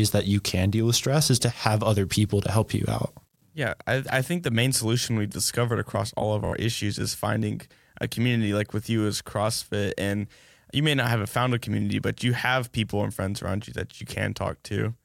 that you can deal with stress is to have other people to help you out. Yeah, I, I think the main solution we've discovered across all of our issues is finding a community like with you as CrossFit and you may not have a found a community, but you have people and friends around you that you can talk to.